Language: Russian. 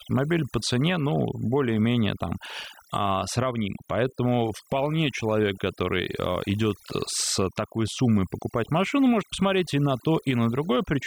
автомобиль по цене, ну, более-менее там э, Поэтому вполне человек, который а, идет с такой суммой покупать машину, может посмотреть и на то, и на другое. Причем